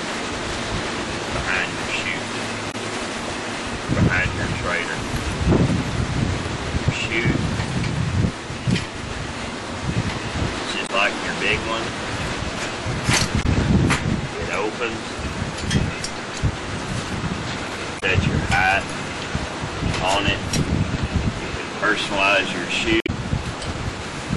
behind your chute, behind your trailer. like your big one. It opens. You set your height on it. You can personalize your chute.